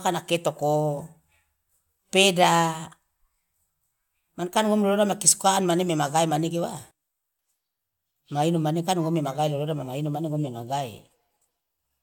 wakana ketoko peda man kan ngom loloda mia kesukaan mane mi magae manege wa ma inomo mane kan ngomi mi magae loloda manyawa ino ngom mi magae.